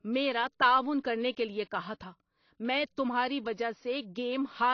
میرا تعاون کرنے کیلئے کہا تھا! میں تمہاری وجہ سے گیم ہار